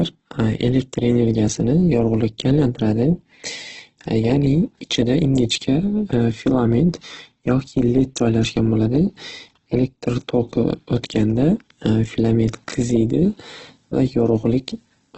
elektr energiyasini yorug'likka aylantiradi. Ya'ni ichida ingichka filament yoki led joylashgan bo'ladi. Elektr to'qi o'tkanda filament qiziydi va yorug'lik